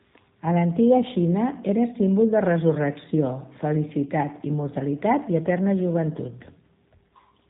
A l'Antiga Xina era símbol de resurrecció, felicitat, immortalitat i eterna joventut.